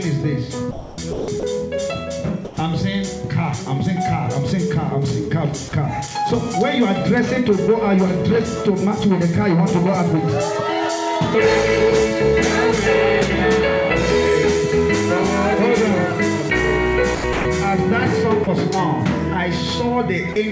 is this. I'm saying car, I'm saying car, I'm saying car, I'm saying car, car. So when you are dressing to go out, you are dressed to match with the car you want to go out with. was on, I saw the angel